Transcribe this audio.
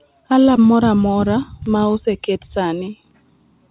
alarm moro amora ma oseket sani